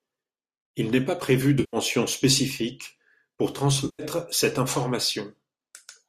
Il n'est pas prévu de mention spécifique pour transmettre cette information.